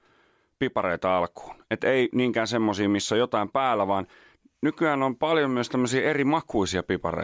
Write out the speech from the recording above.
pipareita alkuun. Et ei niinkään semmoisia, missä on jotain päällä, vaan nykyään on paljon myös tämmöisiä eri makuisia pipareita.